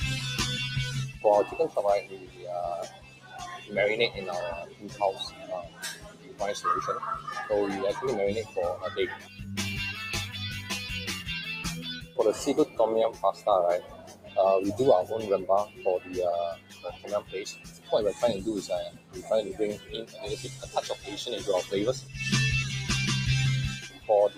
For chicken stock, right, we uh, marinate in our in-house uh, wine solution. So we actually marinate for a day for the seafood tom yum pasta, right, uh, we do our own rempah for the, uh, the tom yum paste. What we're trying to do is uh, we're trying to bring in a little bit, a touch of Asian into our flavors. For the